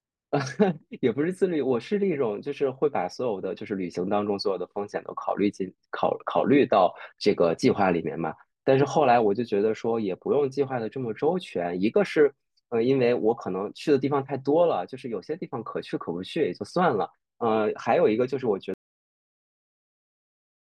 也不是自律，我是那种就是会把所有的就是旅行当中所有的风险都考虑进考考虑到这个计划里面嘛。但是后来我就觉得说也不用计划的这么周全，一个是呃因为我可能去的地方太多了，就是有些地方可去可不去也就算了，呃，还有一个就是我觉